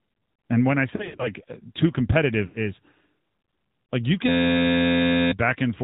And when I say like uh, too competitive, is like you can back and